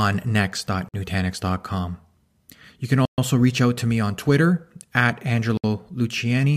on next.nutanix.com. You can also reach out to me on Twitter at Angelo Luciani